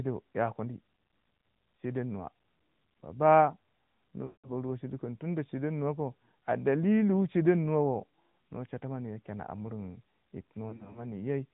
chedo ya kuni chedon nuwa ma ba nwo ba ruwo chudi kun tunda chedon nuwa koh, a dalili wu chedon nuwa wo nuwa chota manuwu yo kene a miringu yir tu nwo ninga mani ye